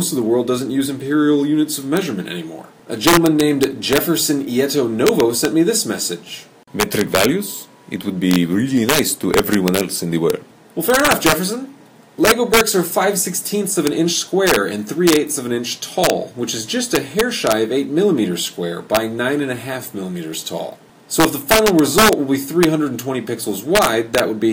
most of the world doesn't use imperial units of measurement anymore. A gentleman named Jefferson Ieto Novo sent me this message. Metric values? It would be really nice to everyone else in the world. Well, fair enough, Jefferson. Lego bricks are 5 16ths of an inch square and 3 eighths of an inch tall, which is just a hair shy of 8 millimeters square by 9.5 millimeters tall. So if the final result will be 320 pixels wide, that would be